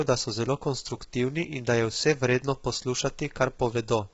da so zelo konstruktivni in da je vse vredno poslušati, kar povedo.